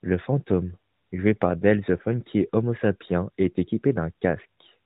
Le fantôme, joué par Del the Funky Homosapien est équipé d'un casque.